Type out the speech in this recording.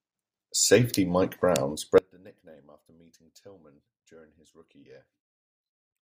Safety Mike Brown spread the nickname after meeting Tillman during his rookie year.